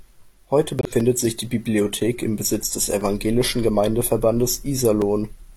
Heute befindet sich die Bibliothek im Besitz des evangelischen Gemeindeverbandes Iserlohn.